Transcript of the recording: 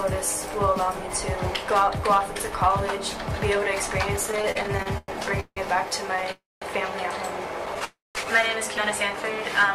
this will allow me to go, out, go off into college, be able to experience it, and then bring it back to my family at home. My name is Kiona Sanford, um,